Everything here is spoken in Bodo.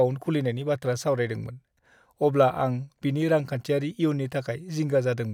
एकाउन्ट खुलिनायनि बाथ्रा सावरायदोंमोन, अब्ला आं बिनि रांखान्थियारि इयुननि थाखाय जिंगा जादोंमोन।